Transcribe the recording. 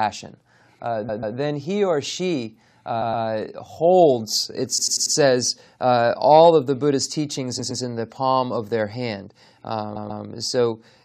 compassion, uh, then he or she uh, holds, it says, uh, all of the Buddha's teachings in the palm of their hand. Um, so